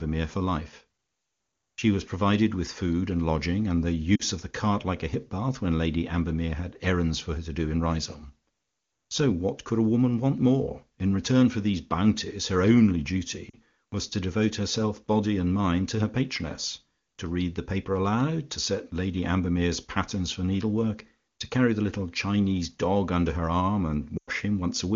Ambermere for life. She was provided with food and lodging, and the use of the cart like a hip bath when Lady Ambermere had errands for her to do in Riseholme. So what could a woman want more? In return for these bounties, her only duty was to devote herself body and mind to her patroness, to read the paper aloud, to set Lady Ambermere's patterns for needlework, to carry the little Chinese dog under her arm and wash him once a